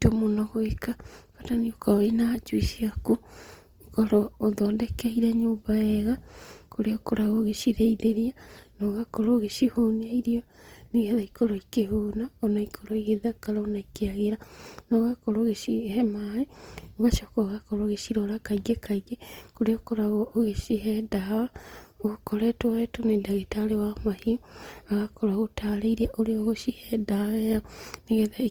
mũno gwĩka, bata nĩ ũkorwo wĩ na njui ciaku, ũkorwo ũcithondekeire nyũmba wega, kũrĩa ũkoragwo ũgĩcirĩithĩria, na ũgakorwo ũgĩcihũnia irio, na ĩgagĩkorwo ikĩhona ona igakorwo igĩthakara na ikĩagĩra, na ũgakorwo ũgĩcihe maaĩ, ũgacoka ũgakorwo ũgĩcirora kaingĩ kaingĩ kũrĩa ũkoragwo ũgĩcihe ndawa ũgakoretwo ũhetwo nĩ ndagĩtarĩ wa mahiũ agakorwo agũtarĩirie ũrĩa ũgũcihe ndawa ĩyo, nĩgetha